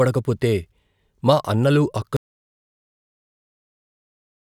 నిలబడకపోతే, మా అన్నలు, అక్కలు చూసి,